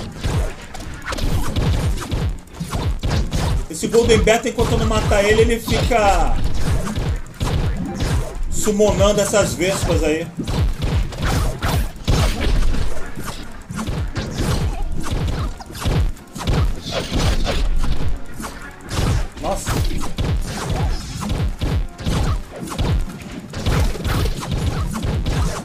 Esse Golden Beta, enquanto eu não matar ele, ele fica... Sumonando essas vespas aí. Nossa.